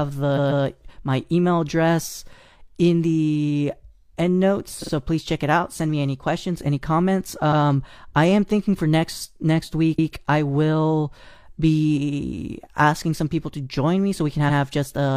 have the my email address in the end notes, so please check it out. Send me any questions, any comments. Um, I am thinking for next next week. I will be asking some people to join me so we can have just uh